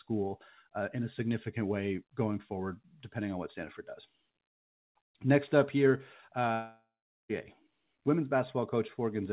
school uh, in a significant way going forward, depending on what Stanford does. Next up here, uh, Fortier, women's basketball coach for